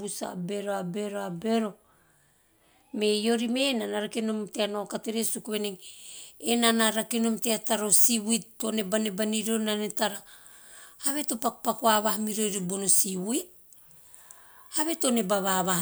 a bero rakaha, a bero - a bero me eori me, enana rakenom tea nao cartevets suku venei enana rekanon tea tara o seaweed to nebaneba ni riori ena ne tara have to pakupaku vavaha miriori bono seaweed? Have to neba vavaha